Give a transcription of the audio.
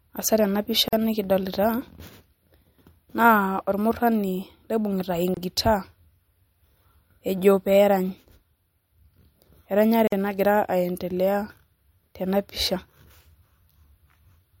aasa tenapisha nikidolita, naa olmurrani oibung'ita egita ejo perany. Eranyare nagira aendelea tenapisha.